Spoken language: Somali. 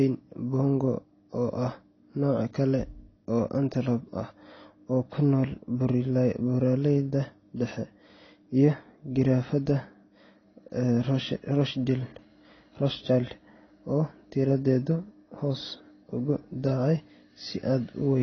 Bongo, oo ah nooc kale oo antelope ah oo ku nool buuraleyda dhexe; iyo giraafada Rothschild, oo tiradeedu hoos ugu dhacday si aad u